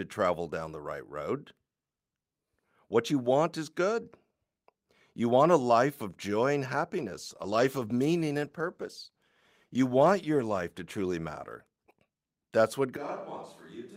to travel down the right road. What you want is good. You want a life of joy and happiness, a life of meaning and purpose. You want your life to truly matter. That's what God wants for you, too.